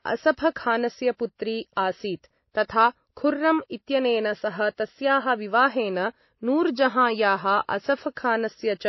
असफ़खानस्य पुत्री आसीत् तथा खुर्रम् इत्यनेन सह तस्याः विवाहेन नूरजहाँयाः असफ़खानस्य